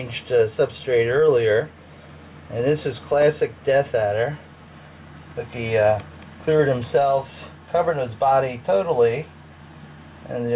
changed uh, substrate earlier. And this is classic death adder. He uh, cleared himself, covered his body totally, and